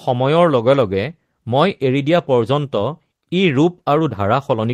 সময়ৰ লগে লগে মই এৰি দিয়া পৰ্য্যন্ত ই ৰূপ আৰু ধাৰা সলনি